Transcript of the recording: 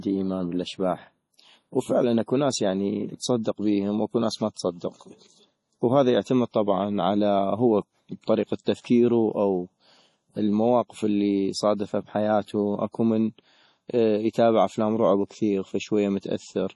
ايمان بالاشباح - وفعلا اكو ناس تصدق بيهم واكو ناس ما تصدق - وهذا يعتمد طبعا على هو طريقة تفكيرو أو المواقف الي صادفا بحياتو - اكو من يتابع أفلام رعب كثيغ فشوية متأثر